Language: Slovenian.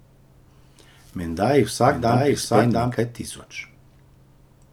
Menda jih vsak dan prispe nekaj tisoč.